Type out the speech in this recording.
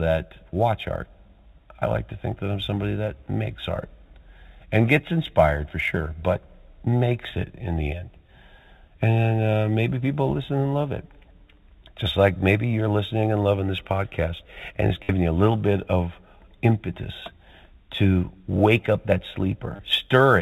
that watch art. I like to think that I'm somebody that makes art and gets inspired for sure, but makes it in the end. And uh, maybe people listen and love it. Just like maybe you're listening and loving this podcast, and it's giving you a little bit of impetus to wake up that sleeper, stir